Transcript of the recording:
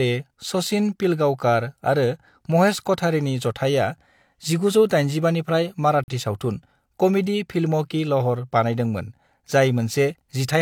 सचिन पिलगांवकार आरो महेश क'ठारेनि जथाइया 1985 निफ्राय माराठी सावथुन "कमेडी फिल्मों की लहर" बानायदोंमोन जाय मोनसे